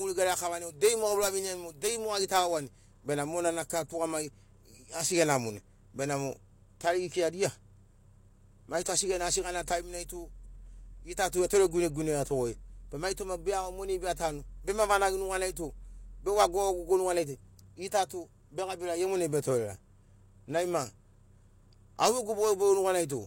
ḡerakavani dei moa uraviniani dei moa aḡitaḡauani benamo monana kika tuḡamaḡi asi ḡenamoni benamo tari ḡikirani ia mai tu asi ḡena asi ḡana taiminai tu ḡita tu etore guine guineratoḡoi be mai toma beiaḡo moanai beatanu bema vanaḡi nuḡanai tu begwa gogogo nuḡanai tu ḡita tu beḡabira iomonai betorera. Naima auḡegu boḡeboḡe nuḡanai tu